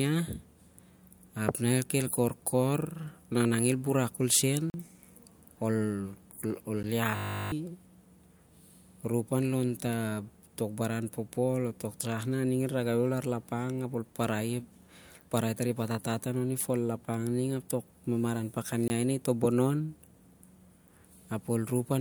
iah ap nah khel korkor ap el buruk khol sen ap- ol- iasi ap ol rup alon tok baran popol ap, tok sah nah aning el ragai u- ol ar lapong, parani tar ep atatat an loni pol lalapang ning ap ol rup lon tok baran popol